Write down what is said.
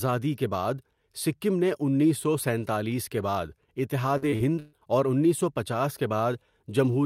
آزادی کے بعد، سکم نے انیسو سینتالیس کے بعد اتحاد ہند اور انیسو پچاس کے بعد جمہوریہ